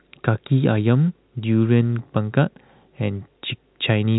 Kaki Ayam Durian Pengat and chick Chinese